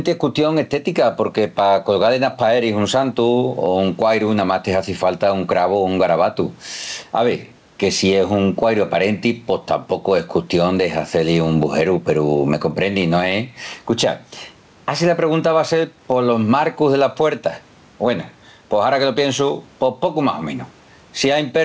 es custión estética porque pa colgal enas paeris un santu o un quairu namás te hazi falta un cravu o un garabatu. Ave, que si es un quairu aparenti pos tapocu es custión de hazé-li un bujeru peru me comprendis, no es? Cucha, á si la pregunta va a sel polos marcus delas puertas. Güenu, pos ara que lo piensu, pos pocu más o menus. Si ain